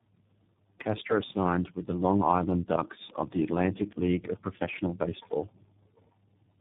Castro signed with the Long Island Ducks of the Atlantic League of Professional Baseball.